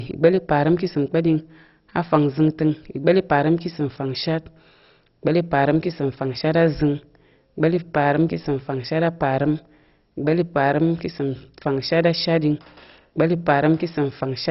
ìgba̱l pa̱ parəm ka̱ ìsəm kpa̱ɗing afangzəngtəng, ìgba̱l pa̱ parəm ka̱ ìsəm fangshat, ìgba̱l pa̱ parəm ka̱ ìsəm fangshat azəng, ìgba̱l pa̱ parəm ka̱ ìsəm fangshat aparəm, ìgba̱l pa̱ parəm ka̱ ìsəm fangshat ashatɗing, ìgba̱l pa̱ parəm ka̱ ìsəm fangshat